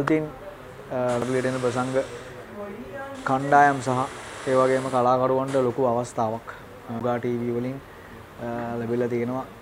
අලුතින් කරලියට එන ප්‍රසංග කණ්ඩායම් සහ ඒ වගේම කලාකරුවන්ට ලොකු අවස්ථාවක් නුගා ටීවී වලින් ලැබිලා තියෙනවා